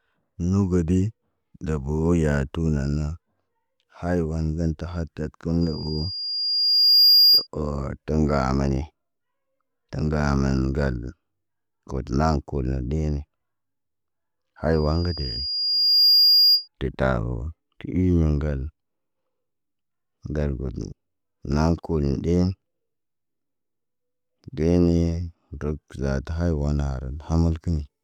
Nobodi dabo yatu nana. Haywan gən tə hadat kə nawo. Tə or tə ŋgamani. Ta ŋga man ŋgal. God naŋg kulna ɗene. Haywon ga deʄi. Tetabo ti iɲi ŋga. Ndal gotən, naa kuliɲ ɗe. Deene, rukza ta haywona haran hamalkini.